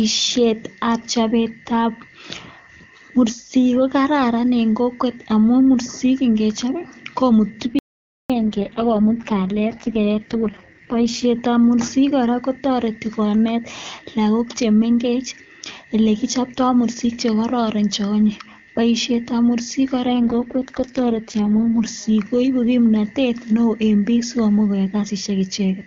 Boishetab chobetab mursik ko kararan en kokwet amun mursik ingechob ii: komutu biik kibangenge, ak komut kalyet si keyei tugul. Boishetab mursik kora ko toreti konet lagok che mengech ele kichobto mursik che kororon che onyiny. Boishetab mursik kora en kokwet kotoreti amun mursik koibu kimnatet neo en bik asi komuch koyai kasishek icheget.